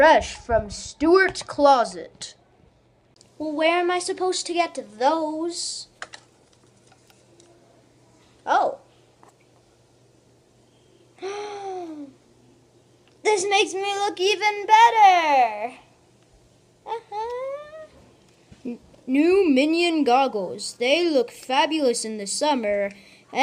Fresh from Stuart's closet. Well, where am I supposed to get those? Oh. this makes me look even better! new minion goggles. They look fabulous in the summer,